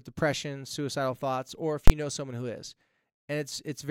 depression, suicidal thoughts, or if you know someone who is. And it's it's very